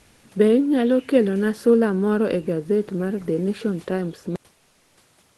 Be inyalo kelona sula moro e gaset mar The Nation Times